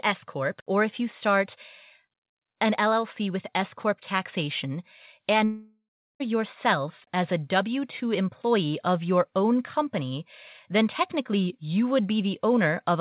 S corp or if you start an LLC with S corp taxation and yourself as a W2 employee of your own company, then technically you would be the owner of